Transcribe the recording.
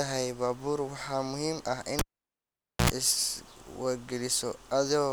leedahay baabuur, waxaa muhiim ah in isdiiwaangeliso adoo